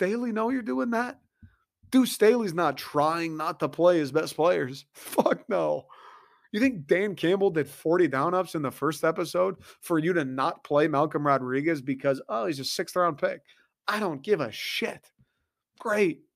Staley know you're doing that? Deuce Staley's not trying not to play his best players. Fuck no. You think Dan Campbell did 40 downups in the first episode for you to not play Malcolm Rodriguez because, oh, he's a sixth round pick? I don't give a shit. Great.